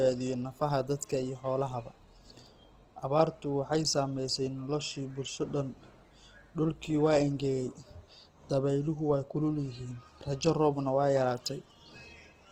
badbadiyo nafaha dadka iyo xoolaha ba. Abartu waxay samayse nolashi bulsho daan, dulki waa ingage daweluhu way kululihin, rajo roob na waa yarate.